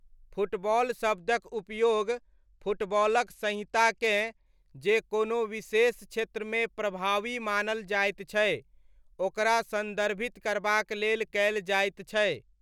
'Football' शब्दक उपयोग फुटबॉलक संहिताकेँ जे कोनो विशेष क्षेत्रमे प्रभावी मानल जाइत छै ओकरा न्दर्भित करबाक लेल कयल जाइत छै।